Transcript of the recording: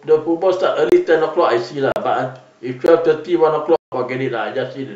the football start early ten o-clock I see lah but if twelve thirty one o-clock forget it lah I just see the